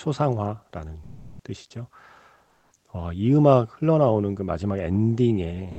초상화라는 뜻이죠. 어, 이 음악 흘러나오는 그 마지막 엔딩의